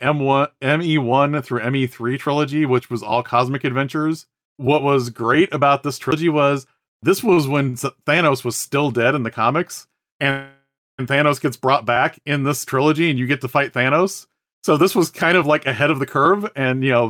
M1 ME1 through ME3 trilogy which was all cosmic adventures. What was great about this trilogy was this was when Thanos was still dead in the comics and Thanos gets brought back in this trilogy and you get to fight Thanos. So this was kind of like ahead of the curve and you know